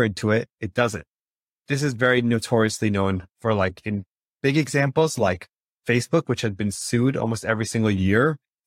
into it, it doesn't this is very notoriously known for like in big examples like Facebook, which had been sued almost every single year